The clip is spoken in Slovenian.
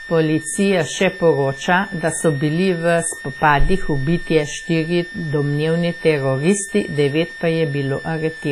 Policija še poroča, da so bili v spopadih ubiti štirje domnevni teroristi, devet pa je bilo